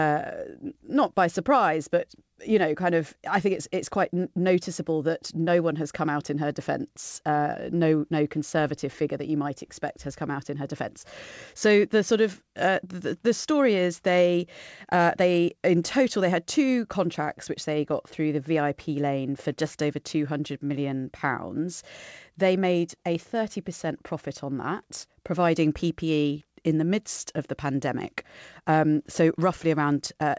uh, not by surprise, but you know, kind of, I think it's it's quite n- noticeable that no one has come out in her defence. Uh, no, no conservative figure that you might expect has come out in her defence. So the sort of uh, the, the story is they uh, they in total they had two contracts which they got through the VIP lane for just over two hundred million pounds. They made a thirty percent profit on that, providing PPE in the midst of the pandemic. Um, so roughly around uh,